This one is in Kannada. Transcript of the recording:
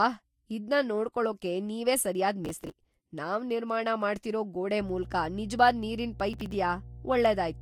ವಾಹ್, ಇದ್ನ ನೋಡ್ಕೊಳೋಕೆ ನೀವೇ ಸರಿಯಾದ ಮೇಸ್ತ್ರಿ. ನಾವ್ ನಿರ್ಮಾಣ ಮಾಡ್ತಿರೋ ಗೋಡೆ ಮೂಲ್ಕ ನಿಜ್ವಾದ್ ನೀರಿನ್ ಪೈಪ್ ಇದ್ಯಾ ? ಒಳ್ಳೆದಾಯ್ತು